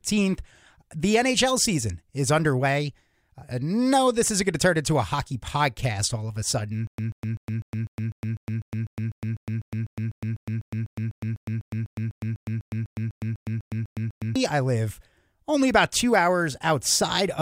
13th, the NHL season is underway. Uh, no, this isn't going to turn into a hockey podcast all of a sudden, I live only about two hours outside